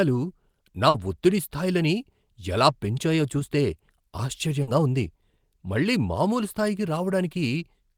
నా ఒత్తిడి స్థాయిలని ఎలా పెంచాయో చూస్తే ఆశ్చర్యంగా ఉంది. మళ్ళీ మామూలు స్థాయికి రావడానికి